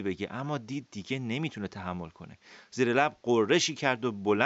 بگه اما دید دیگه نمیتونه تحمل کنه زیر لب قرشی کرد و بلند